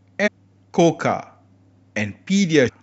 Koka and Pediasure